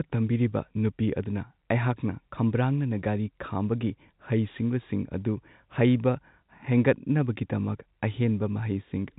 ꯇꯝꯕꯤꯔꯤꯕ ꯅꯨꯄꯤ ꯑꯗꯨꯅ ꯑꯩꯍꯥꯛꯅ ꯈꯝꯕ꯭ꯔꯥꯡꯅꯅ ꯒꯥꯔꯤ ꯈꯥꯝꯕꯒꯤ ꯍꯩꯁꯤꯡꯕꯁꯤꯡ ꯑꯗꯨ ꯍꯩꯕ ꯍꯦꯟꯒꯠꯅꯕꯒꯤꯗꯃꯛ ꯑꯍꯦꯟꯕ ꯃꯍꯩꯁꯤꯡ